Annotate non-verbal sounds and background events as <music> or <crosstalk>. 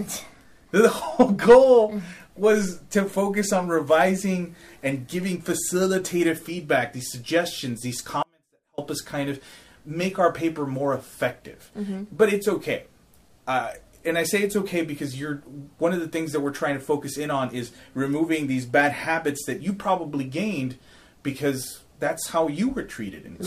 <laughs> the whole goal was to focus on revising and giving facilitative feedback, these suggestions, these comments help us kind of make our paper more effective. Mm-hmm. But it's okay. Uh, and I say it's okay because you're one of the things that we're trying to focus in on is removing these bad habits that you probably gained because that's how you were treated in